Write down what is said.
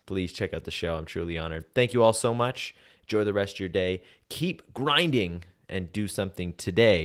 please check out the show. I'm truly honored. Thank you all so much. Enjoy the rest of your day. Keep grinding and do something today